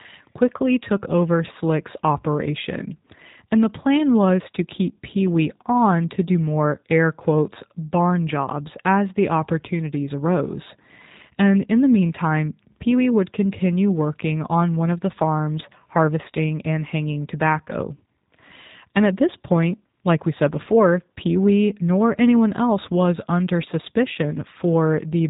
quickly took over Slick's operation, and the plan was to keep Pee Wee on to do more air quotes barn jobs as the opportunities arose. And in the meantime, Pee Wee would continue working on one of the farms, harvesting and hanging tobacco. And at this point, like we said before, Pee Wee nor anyone else was under suspicion for the